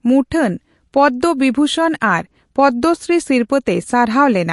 ᱢᱩᱴᱷᱟᱹᱱ ᱯᱚᱫᱽᱫᱚᱵᱤᱵᱷᱩᱥᱚᱱ ᱟᱨ ᱯᱚᱫᱽᱫᱚᱥᱨᱤ ᱥᱤᱨᱯᱟᱹᱛᱮᱭ ᱥᱟᱨᱦᱟᱣ ᱞᱮᱱᱟ